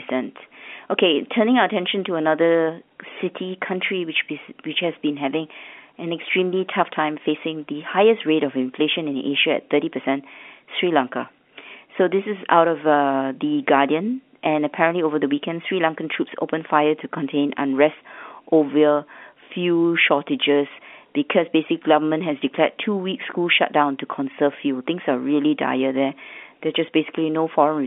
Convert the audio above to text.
dissent. Okay, turning our attention to another city country which which has been having an extremely tough time facing the highest rate of inflation in Asia at 30%, Sri Lanka. So this is out of uh, the Guardian and apparently over the weekend Sri Lankan troops opened fire to contain unrest over fuel shortages because basic government has declared two week school shutdown to conserve fuel. Things are really dire there. There's just basically no foreign